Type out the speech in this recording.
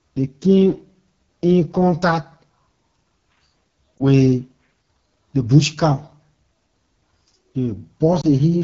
they came in contact with ley bush cow they burst aay head